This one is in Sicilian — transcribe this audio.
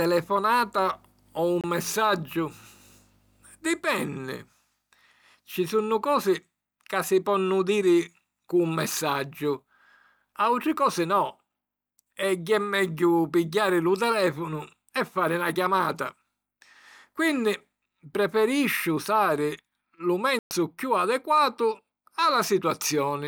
telefonata o un messaggiu? Dipenni. Ci sunnu cosi ca si ponnu diri cu un messaggiu. Autri cosi no e jé megghiu pigghiari lu telèfonu e fari na chiamata. Quinni, preferisciu usari lu menzu chiù adequatu a la situazioni.